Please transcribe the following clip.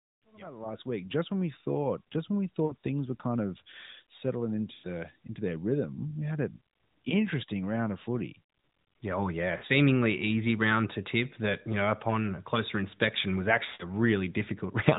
we were talking yep. about it last week, just when we thought just when we thought things were kind of settling into the into their rhythm, we had an interesting round of footy. Yeah, oh yeah. Seemingly easy round to tip that, you know, upon closer inspection was actually really difficult round